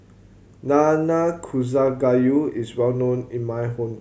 Nanakusa Gayu is well known in my hometown